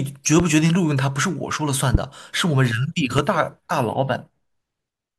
以决不决定录用他不是我说了算的，是我们人力和大大老板